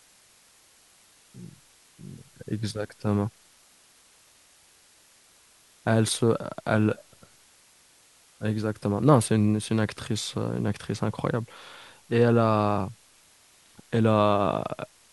exactement. Elle se, elle, exactement. Non, c'est une, c'est une actrice, euh, une actrice incroyable. Et elle a, elle a,